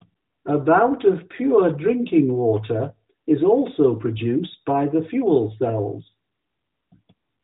About of pure drinking water is also produced by the fuel cells.